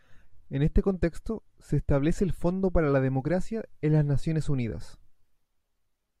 En este contexto, se establece el Fondo para la Democracia en las Naciones Unidas.